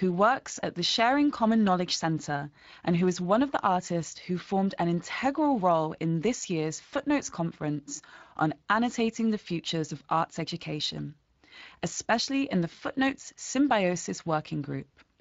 who works at the Sharing Common Knowledge Centre and who is one of the artists who formed an integral role in this year's Footnotes Conference on annotating the futures of arts education, especially in the Footnotes Symbiosis Working Group.